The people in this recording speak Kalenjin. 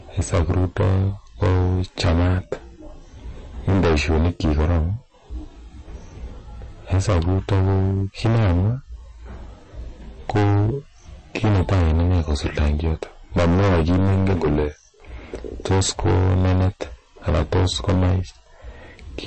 Isaac Ruto ko chamat en poishonik chiil koron. Isaac Ruto ko kiit ne kamwa ko kii netai en ine kosuldaen kiotok. Mamwaen kiit ne ingen kole tos ko nenet anan tos komach